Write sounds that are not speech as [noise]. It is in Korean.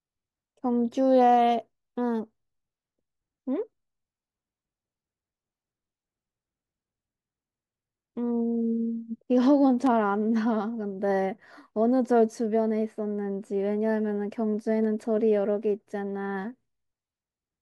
경주에, 응, 응? 음, [laughs] 기억은 잘 안 나. 근데 어느 절 주변에 있었는지. 왜냐하면은 경주에는 절이 여러 개 있잖아.